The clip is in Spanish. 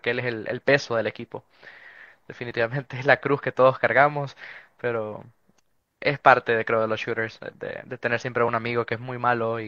él es el, el peso del equipo. Definitivamente es la cruz que todos cargamos, pero es parte de, creo, de los shooters, de, de tener siempre un amigo que es muy malo